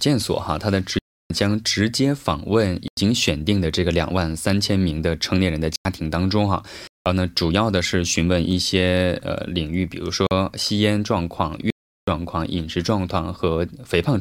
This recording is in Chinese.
健所哈，他的职将直接访问已经选定的这个两万三千名的成年人的家庭当中哈，然后呢，主要的是询问一些呃领域，比如说吸烟状况、运状况、饮食状况和肥胖